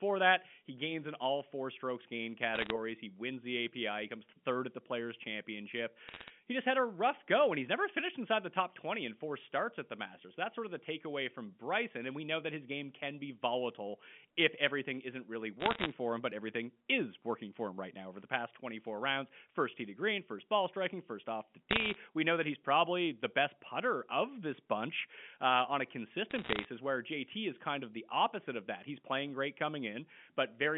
that, he gains in all four strokes gain categories. He wins the API. He comes third at the Players Championship he just had a rough go and he's never finished inside the top 20 in four starts at the Masters. That's sort of the takeaway from Bryson. And we know that his game can be volatile if if everything isn't really working for him, but everything is working for him right now over the past 24 rounds. First tee to green, first ball striking, first off the tee. We know that he's probably the best putter of this bunch uh, on a consistent basis, where JT is kind of the opposite of that. He's playing great coming in, but very